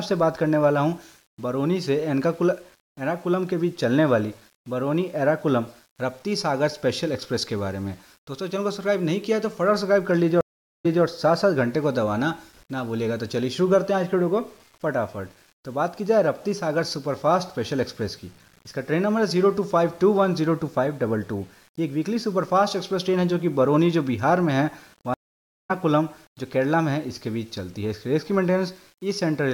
आपसे बात करने वाला हूं बरौनी से एनकाकुल एराकुलम के बीच चलने वाली बरौनी एराकुलम रप्ती सागर स्पेशल एक्सप्रेस के बारे में दोस्तों चैनल को सब्सक्राइब नहीं किया तो फटाफट सब्सक्राइब कर लीजिए और साथ साथ घंटे को दबाना ना भूलेगा तो चलिए शुरू करते हैं आज के वीडियो को फटाफट तो बात की जाए Rapti Sagar superfast special express की इसका ट्रेन नंबर है zero two five two one zero two five double two ये एक वीकली सुपरफास्ट एक्सप्रेस ट्रेन है जो कि बरौनी जो बिहार में है वहाँ एर्नाकुलम जो केरला में है इसके बीच चलती है इस रेस की मेंटेनेंस ईस्ट सेंट्रल